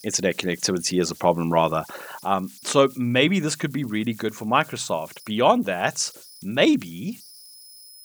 internet connectivity is a problem rather. Um, so maybe this could be really good for Microsoft. Beyond that, maybe